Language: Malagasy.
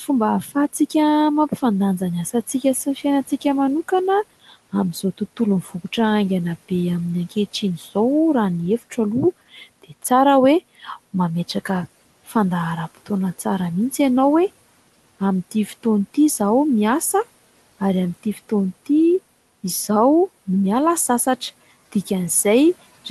fomba ahafahantsika mampifandanja ny asantsika sy ny fiainantsika manokana amin'izao tontolo mivoatra haingana be amin'ny ankehitriny izao raha ny hevitro aloha de tsara hoe mametraka fandaharam-potoana tsara mihitsy ianao hoe amin'ity fotoana ity izaho miasa ary amin'ity fotoana ity izaho no miala sasatra, dikan'izay